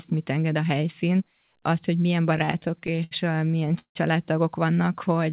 mit enged a helyszín, azt, hogy milyen barátok és milyen családtagok vannak, hogy